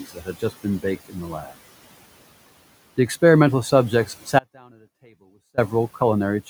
that had just been baked in the lab the experimental subjects sat several culinary